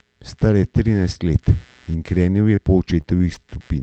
Star je trinajst let in krenil je po očetovih stopinjah.